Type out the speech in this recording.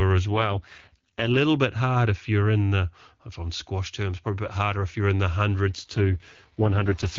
as well. A little bit hard if you're in the if on squash terms, probably a bit harder if you're in the hundreds to 100 to